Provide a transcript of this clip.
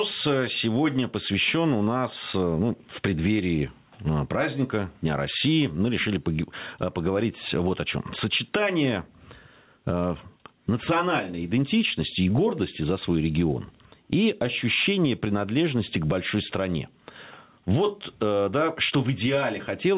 э, сегодня посвящен у нас э, ну, в преддверии праздника Дня России. Мы решили поговорить вот о чем. Сочетание национальной идентичности и гордости за свой регион и ощущение принадлежности к большой стране – вот, э, да, что в идеале хотелось